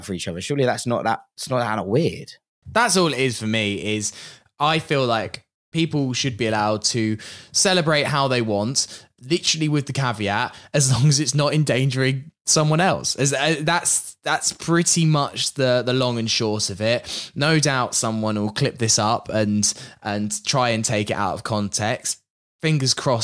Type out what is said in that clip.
out for each other. Surely that's not that. It's not that weird. That's all it is for me. Is I feel like people should be allowed to celebrate how they want literally with the caveat as long as it's not endangering someone else as uh, that's that's pretty much the the long and short of it no doubt someone will clip this up and and try and take it out of context fingers crossed